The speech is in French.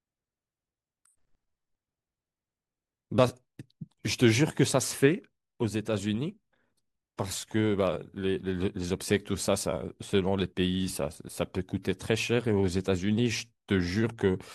Bah, je te jure que ça se fait aux États-Unis. Parce que bah, les, les- les obsèques, tout ça, ça, selon les pays, ça, ça peut coûter très cher. Et aux États-Unis, je te jure que